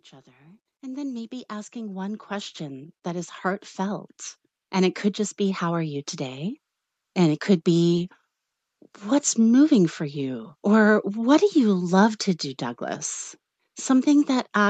each other. And then maybe asking one question that is heartfelt and it could just be, How are you today? And it could be, What's moving for you? Or What do you love to do, Douglas? Something that